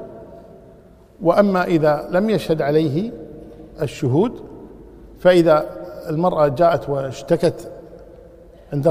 وأما إذا لم يشهد عليه الشهود فإذا المرأة جاءت واشتكت عند